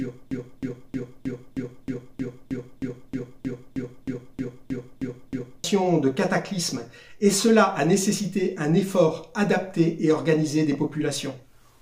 d'inondations, de cataclysmes, et cela a nécessité un effort adapté et organisé des populations.